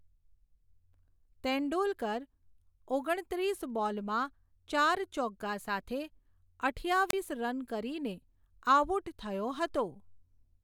તેંડુલકર ઓગણત્રીસ બોલમાં, ચાર ચોગ્ગા સાથે, અઠયાવિસ રન કરીને, આઉટ થયો હતો.